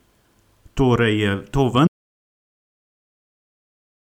Torej je to